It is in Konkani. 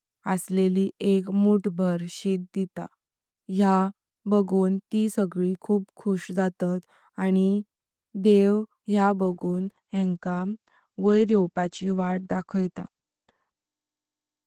असलिली एक मुठभर शित देता या बगवु ती सगळी खाऊ खुश जात। आनी देव या बगवून येनका वोईर यवपाची वाट दाखयता।